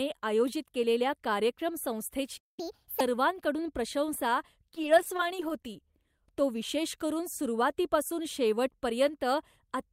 आयोजित केलेल्या कार्यक्रम संस्थेची सर्वांकडून प्रशंसा किळसवाणी होती, तो विशेष करून सुरुवातीपासून शेवटपर्यंत